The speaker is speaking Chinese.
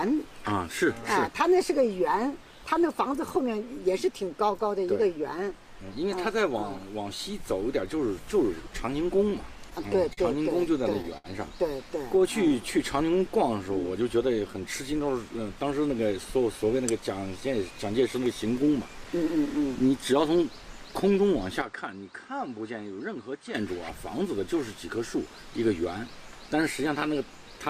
啊，是是，他那是个园，他那房子后面也是挺高高的一个园。因为他在往往西走一点，就是就是长宁宫嘛。对，长宁宫就在那园上。对对。过去去长宁宫逛的时候，我就觉得很吃惊，都是嗯，当时那个所所谓那个蒋介蒋介石那个行宫嘛。嗯嗯嗯。你只要从空中往下看，你看不见有任何建筑啊房子的，就是几棵树一个园。但是实际上他那个他